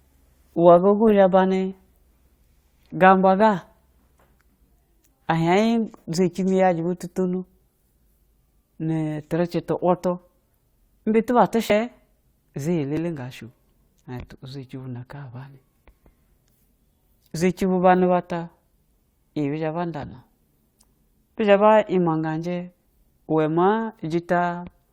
Iwɛ sabo xhɛ bari ganba sa a izhɛci mi ya jɛ ba tono nɛ tɛ richɛ tu wuta, imbɛ ata shɛ, zha y. lɛlɛ hga shɛo, ɛhiɛn to izchi bu na ka banɛ zachi bu banɛ bata, ini ɛba zha ba nda na, bu zha be emagaji iwɛ ma jɛta